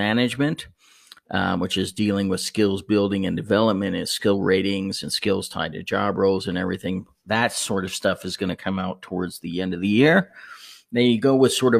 management, um, which is dealing with skills building and development and skill ratings and skills tied to job roles and everything. That sort of stuff is going to come out towards the end of the year. They go with sort of